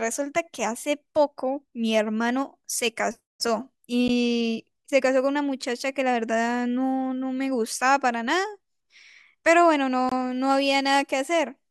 resulta que hace poco mi hermano se casó y se casó con una muchacha que la verdad no, no me gustaba para nada, pero bueno, no, no había nada que hacer.